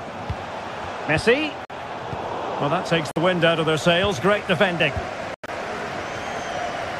Messi. Well, that takes the wind out of their sails. Great defending.